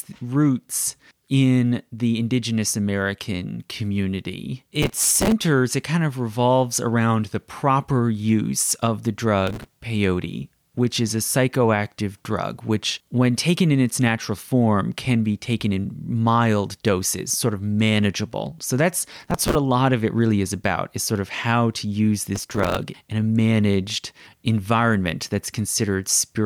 roots in the indigenous American community. It centers, it kind of revolves around the proper use of the drug peyote, which is a psychoactive drug, which, when taken in its natural form, can be taken in mild doses, sort of manageable. So that's that's what a lot of it really is about: is sort of how to use this drug in a managed environment that's considered